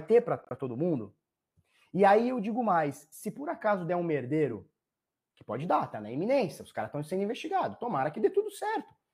ter para todo mundo? E aí eu digo mais, se por acaso der um merdeiro, que pode dar, tá na iminência, os caras estão sendo investigados, tomara que dê tudo certo.